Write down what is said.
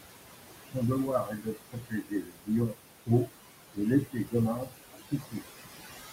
Son devoir est de protéger Lion-O et l'épée d’Omens à tous prix.